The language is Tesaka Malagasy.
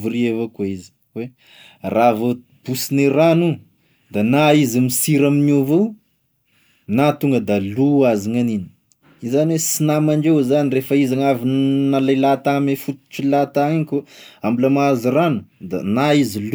iry avao koa izy, raha vao bosigne rano io, de na izy misiry amin'io avao na da tonga da loa ho azy gnaniny zany hoe sy namandreo zany refa izy gn'avy n nalay laha tame fototry laha tany koa a mbola nahazo rano, da na izy